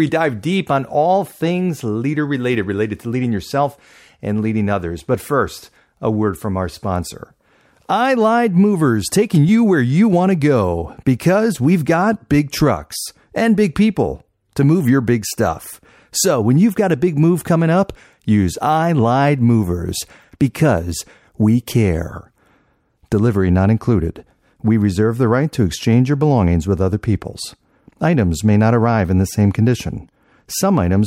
we dive deep on all things leader related, related to leading yourself and leading others. But first, a word from our sponsor. I Lied Movers, taking you where you want to go because we've got big trucks and big people to move your big stuff. So when you've got a big move coming up, use I Lied Movers because we care. Delivery not included. We reserve the right to exchange your belongings with other people's. Items may not arrive in the same condition. Some items